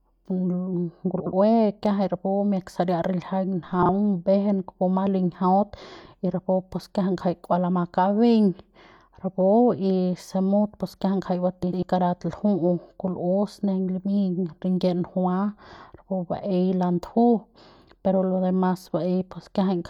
pu ngul'ue kiajai miak rapu saria riljiaiñ njaung mbejen kupu ma linjiaut y rapu pus kiajai kua lama kabeiñ y rapu y simut pus kiajai ngjai bat'ei karat lju'u kul'us nejeiñ limiñ ringie njua rapu baei landuju pero lo de mas baei pus kiajai